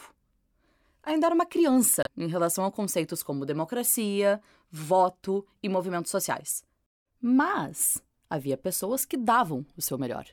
Ainda era uma criança em relação a conceitos como democracia, voto e movimentos sociais. Mas havia pessoas que davam o seu melhor.